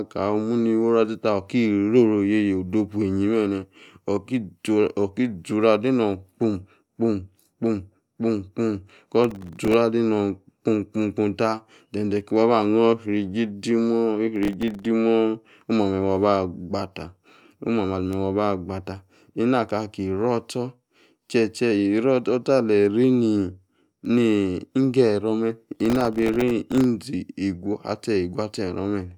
ko̱ muni buo̱ ache̱, ako muni ibuo acheta, oki iri ovu oyeye, otizi oru ade nong gbu gbu gbu gbu, ako zi oru ade nong gbu gbugbu ta. Zeze ki bu aba ayon isrie eje demo̱ isrie eje demo̱ omu ame waba gbata. Ena ka ki eri ocho̱, ocho̱ aleyi iri ni ingo ero me̱, ena abi isrie uzi egu achi ero me̱.